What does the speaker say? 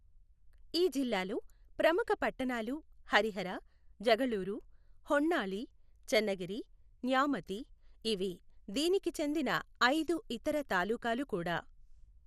ఈ జిల్లాలో ప్రముఖ పట్టణాలు హరిహర, జగళూరు, హొన్నాళి చెన్నగిరి, న్యామతి, ఇవి దీనికి చెందిన ఐదు ఇతర తాలూకాలు కూడా.